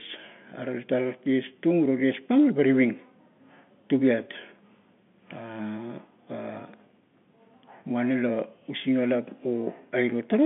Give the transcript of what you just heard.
are lata la tiestung, uro tiespang labar iving tubiat muana la usingnualap o a iro tara